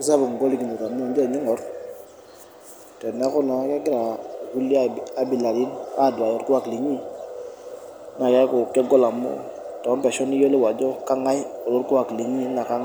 Kisapuk igolikinot amu, tenijo ninye aingor teneaku naa kegira kulie abilaratin aduaya orkuak linyi naa keaku kegol amu, torpeshon niyelou ajo kengae olorkuak linyi naa